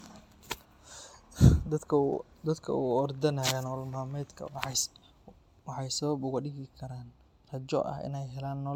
Dadka u ordanaya nolol malmedka waxay sabab uga dhigi karaan rajo ah in ay helaan nolol